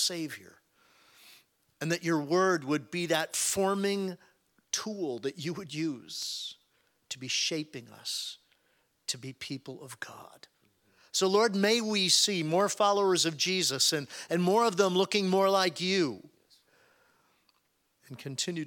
Savior and that your word would be that forming tool that you would use to be shaping us to be people of God. So, Lord, may we see more followers of Jesus and, and more of them looking more like you and continue